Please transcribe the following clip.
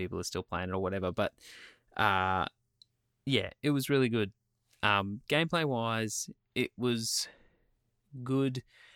people are still playing it or whatever. But, uh, yeah, it was really good. Um, gameplay wise, it was good,